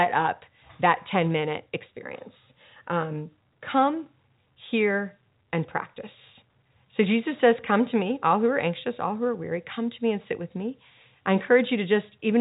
up that 10 minute experience um, come, hear, and practice. So Jesus says, Come to me, all who are anxious, all who are weary, come to me and sit with me. I encourage you to just, even